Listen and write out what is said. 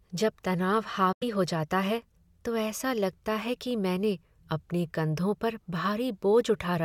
जब तनाव हावी हो जाता है, तो ऐसा लगता है कि मैं अपने कंधों पर भारी बोझ उठा